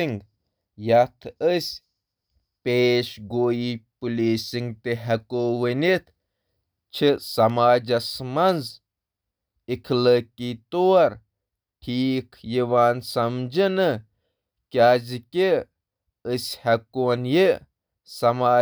یُس جُرمن ہنٛز پیشین گوئی تہٕ روک تھام خاطرٕ الگورتھم